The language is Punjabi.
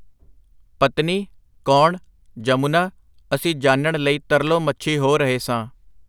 ਪਤਨੀ? ਕੌਣ? ਜਮੁਨਾ? ਅਸੀਂ ਜਾਣਣ ਲਈ ਤਰਲੋ ਮੱਛੀ ਹੋ ਰਹੇ ਸਾਂ.